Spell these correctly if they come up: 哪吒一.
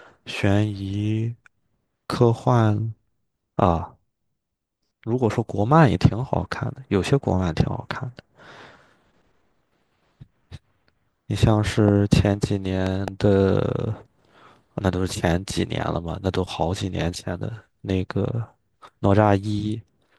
悬疑、科幻啊。如果说国漫也挺好看的，有些国漫挺好看的。你像是前几年的，那都是前几年了嘛，那都好几年前的那个《哪吒一》、